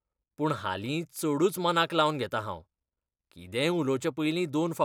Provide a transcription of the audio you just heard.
पूण हालीं चडूच मनाक लावन घेतां हांव. कितेंय उलोवचे पयलीं दोन